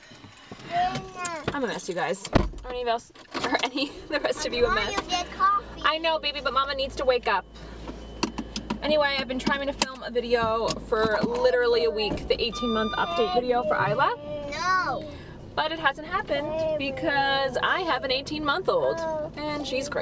Jenna. I'm a mess, you guys. Or any of us, or any the rest of you a mess. I know, baby, but Mama needs to wake up. Anyway, I've been trying to film a video for literally a week, the 18 month update video for Isla. No. But it hasn't happened because I have an 18 month old and she's